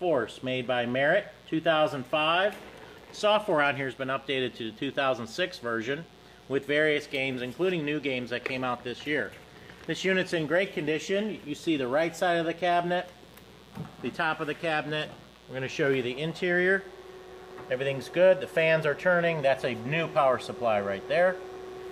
Force made by Merit 2005. Software on here has been updated to the 2006 version with various games, including new games that came out this year. This unit's in great condition. You see the right side of the cabinet, the top of the cabinet. We're going to show you the interior. Everything's good. The fans are turning. That's a new power supply right there